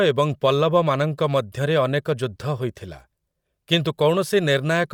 ଏବଂ ପଲ୍ଲବମାନଙ୍କ ମଧ୍ୟରେ ଅନେକ ଯୁଦ୍ଧ ହୋଇଥିଲା, କିନ୍ତୁ କୌଣସି ନିର୍ଣ୍ଣାୟକ